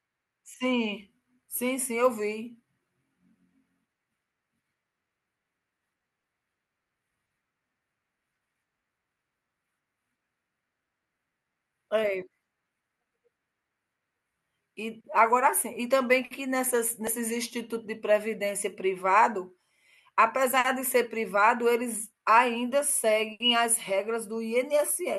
Sim, sim, sim, eu vi. É, e agora sim, e também que nessas nesses institutos de previdência privado, apesar de ser privado, eles ainda seguem as regras do INSS.